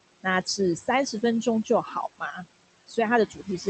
那是三十分钟就好吗？所以它的主题是